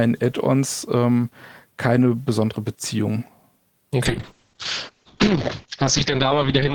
Add-ons ähm, keine besondere Beziehung. Okay. Hast dich denn da aber wieder